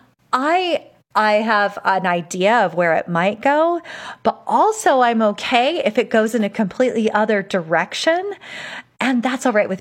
I I have an idea of where it might go, but also I'm okay if it goes in a completely other direction. And that's all right with